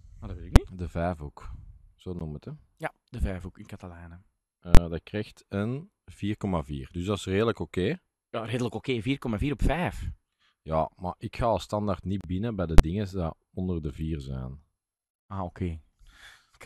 Ah, dat weet ik niet. De vijf ook. Zo noemen het, hè? Ja, de vijf ook in Catalanen. Eh, dat krijgt een 4,4. Dus dat is redelijk oké. Ja, redelijk oké. 4,4 op 5. Ja, maar ik ga als standaard niet binnen bij de dingen die onder de 4 zijn. Ah, oké ik